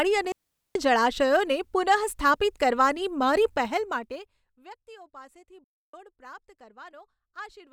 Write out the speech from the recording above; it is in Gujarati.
અને જળાશયોને પુનઃસ્થાપિત કરવાની મારી પહેલ માટે વ્યક્તિઓ પાસેથી ભંડોળ પ્રાપ્ત કરવાનો આશીર્વાદ